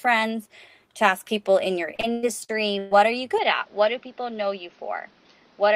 friends, to ask people in your industry what are you good at? What do people know you for? What are